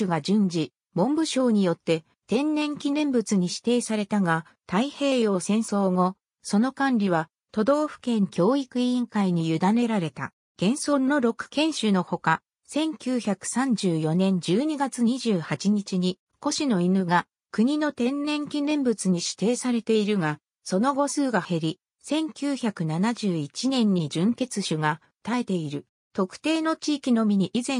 種が順次、文部省によって天然記念物に指定されたが、太平洋戦争後、その管理は都道府県教育委員会に委ねられた。現存の6県種のほか、1934年12月28日に、古市の犬が国の天然記念物に指定されているが、その後数が減り、1971年に純血種が耐えている。特定の地域のみに以前